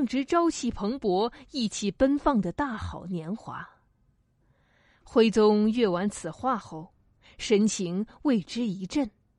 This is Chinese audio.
值朝气蓬勃、意气奔放的大好年华。徽宗阅完此画后，神情为之一振，